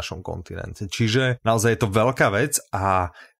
našom kontinente. Čiže naozaj je to veľká vec a, a